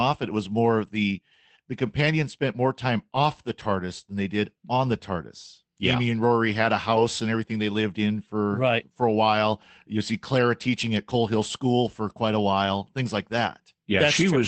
Moffat was more the the companion spent more time off the TARDIS than they did on the TARDIS. Yeah. Amy and Rory had a house and everything they lived in for right. for a while. You see Clara teaching at Coal Hill School for quite a while, things like that. Yeah, That's she true. was